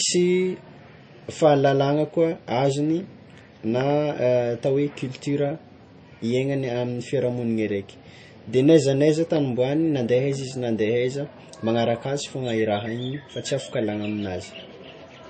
misy fahalalagna koa azony na atao hoe culture hiainany amin'ny fiarahamoniny araiky, de n'aiza n'aiza tany omboany na ande aiza izy na ande aiza magnaraka fôgna le raha igny fa tsy afaka alagna aminazy.